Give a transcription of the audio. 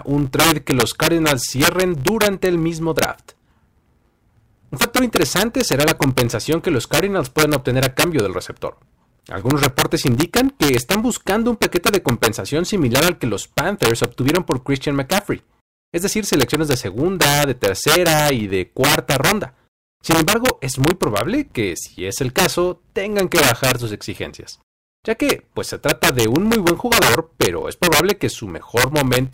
un trade que los Cardinals cierren durante el mismo draft. Un factor interesante será la compensación que los Cardinals pueden obtener a cambio del receptor. Algunos reportes indican que están buscando un paquete de compensación similar al que los Panthers obtuvieron por Christian McCaffrey, es decir, selecciones de segunda, de tercera y de cuarta ronda. Sin embargo, es muy probable que, si es el caso, tengan que bajar sus exigencias, ya que, pues se trata de un muy buen jugador, pero es probable que su mejor momento